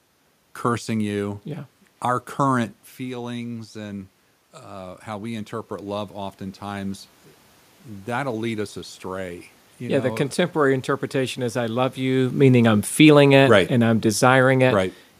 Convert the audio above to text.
cursing you, yeah. our current feelings and uh, how we interpret love, oftentimes that'll lead us astray. You yeah, know? the contemporary interpretation is "I love you," meaning I'm feeling it right. and I'm desiring it. Right.